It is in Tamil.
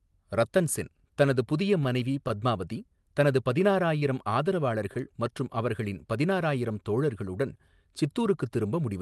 ரத்தன் சென் தனது புதிய மனைவி பத்மாவதி, தனது பதினாறாயிரம் ஆதரவாளர்கள் மற்றும் அவர்களின் பதினாறாயிரம் தோழர்களுடன் சித்தூருக்கு திரும்ப முடிவு